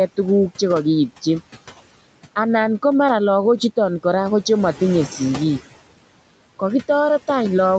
tuguk che kakipchi. Anan ko mara lagok chuton kora ko chematinye sigik. Kakitoret anyun lagok